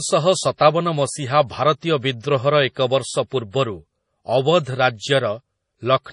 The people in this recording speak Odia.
ସତାବନ ମସିହା ଭାରତୀୟ ବିଦ୍ରୋହର ଏକ ବର୍ଷ ପୂର୍ବରୁ ଅୱଧ ରାଜ୍ୟର